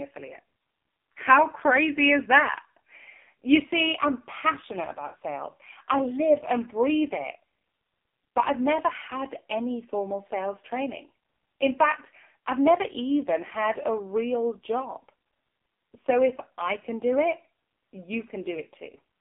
affiliate. How crazy is that? You see, I'm passionate about sales. I live and breathe it. But I've never had any formal sales training. In fact, I've never even had a real job. So if I can do it, you can do it too.